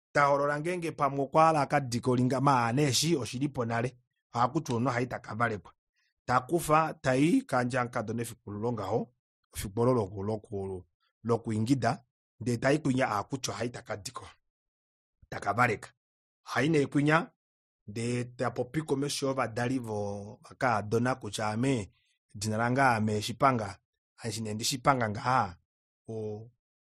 Tahoolola ngenge pamwe okwahala akadike olinga maala nee eshi oshilipo nale ohakutiwa omunhu ohai taka valekwa takufa tai kaandja yamukadona efiku olo ngaho efiku oolo loku loku ingida ndee tayi kutya ohakuti ohai taka valeka ohayi neekunya ndee tapopi komesho yovadali vakaadona kutya ame edina lange aame shipanga eshi nee ndishipanga ngaha onda